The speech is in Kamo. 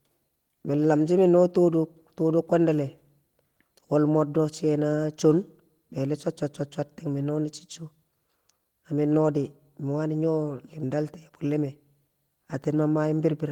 min lamshi mi noh toodo tib kwandale wal moddo dee na chon bille shat shat shat ting mi no na chuk ho na min no di mi wani nyo limdal tee bulle me, atim mang mayim birbir